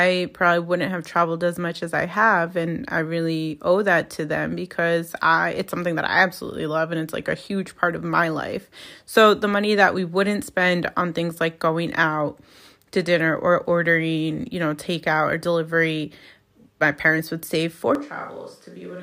I probably wouldn't have traveled as much as I have and I really owe that to them because I it's something that I absolutely love and it's like a huge part of my life. So the money that we wouldn't spend on things like going out to dinner or ordering, you know, takeout or delivery, my parents would save for travels to be able to